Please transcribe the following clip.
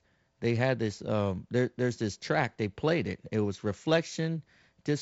they had this um there there's this track they played it it was reflection